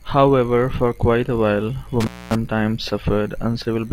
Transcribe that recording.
However, for quite a while, women sometimes suffered uncivil